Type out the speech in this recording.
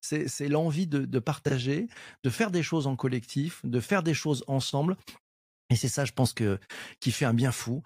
C'est l'envie de, de partager, de faire des choses en collectif, de faire des choses ensemble et c'est ça, je pense que qui fait un bien fou.